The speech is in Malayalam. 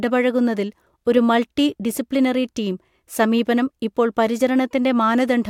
ഇടപഴകുന്നതിൽ ഒരു മൾട്ടി ഡിസിപ്ലിനറി ടീം സമീപനം ഇപ്പോൾ പരിചരണത്തിൻ്റെ മാനദണ്ഡമായി